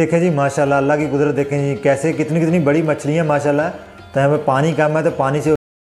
देखें जी माशाल्लाह अल्लाह की कुदरत देखें जी कैसे कितनी कितनी बड़ी मछलियाँ माशाल्लाह तो यहाँ पर पानी कम है तो पानी से